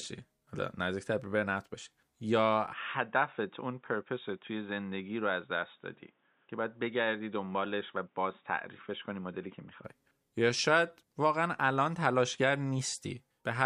باشی حالا نزدیکتر به برنت باشه یا هدفت اون پرپس توی زندگی رو از دست دادی که باید بگردی دنبالش و باز تعریفش کنی مدلی که میخوای یا شاید واقعا الان تلاشگر نیستی به هر